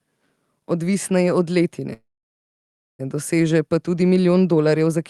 Odvisna je od letine, doseže pa tudi milijon dolarjev za